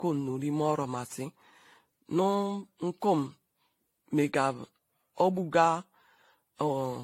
nkom nu rumiro mazi na kom